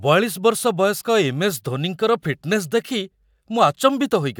୪୨ ବର୍ଷ ବୟସ୍କ ଏମ୍.ଏସ୍. ଧୋନିଙ୍କର ଫିଟନେସ୍ ଦେଖି ମୁଁ ଆଚମ୍ବିତ ହୋଇଗଲି।